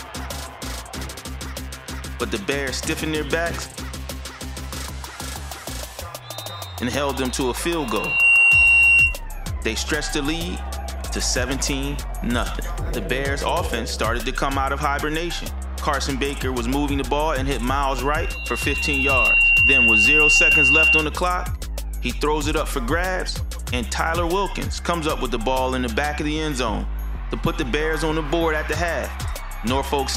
But the Bears stiffened their backs and held them to a field goal. They stretched the lead to 17 0. The Bears offense started to come out of hibernation. Carson Baker was moving the ball and hit Miles Wright for 15 yards. Then, with zero seconds left on the clock, he throws it up for grabs, and Tyler Wilkins comes up with the ball in the back of the end zone to put the Bears on the board at the half. Norfolk